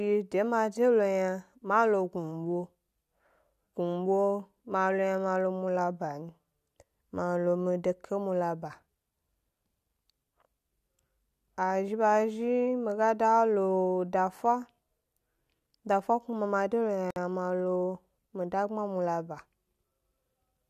de ma de lo yna ma lo gnubo, gnubo ma lo yna ma lo mula ba n, ma lo mi doke mula ba, a zhi ba zhi mi ga da lo dafa, dafa kuma ma de lo yna ma lo yna, mi dagbma mula 'ba,